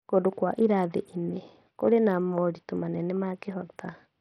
Kũndũ kwa irathi-inĩ kũrĩ na moritũ manene mangĩhota